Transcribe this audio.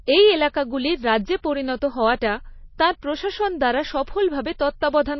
এই এলাকাগুলির রাজ্যে পরিণত হওয়াটা তাঁর প্রশাসন দ্বারা সফলভাবে তত্ত্বাবধান